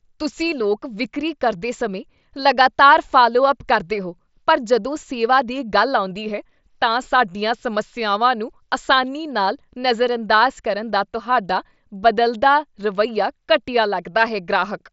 ਤੁਸੀਂ ਲੋਕ ਵਿਕਰੀ ਕਰਦੇ ਸਮੇਂ ਲਗਾਤਾਰ ਫਾਲੋਅੱਪ ਕਰਦੇ ਹੋ ਪਰ ਜਦੋਂ ਸੇਵਾ ਦੀ ਗੱਲ ਆਉਂਦੀ ਹੈ, ਤਾਂ ਸਾਡੀਆਂ ਸਮੱਸਿਆਵਾਂ ਨੂੰ ਆਸਾਨੀ ਨਾਲ ਨਜ਼ਰਅੰਦਾਜ਼ ਕਰਨ ਦਾ ਤੁਹਾਡਾ ਬਦਲਦਾ ਰਵੱਈਆ ਘਟੀਆ ਲੱਗਦਾ ਹੈ ਗ੍ਰਾਹਕ